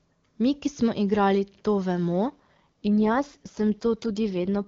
Mi, ki smo igrali, to vemo, in jaz sem to tudi vedno